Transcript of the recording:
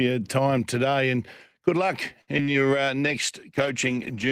your time today and good luck in your uh, next coaching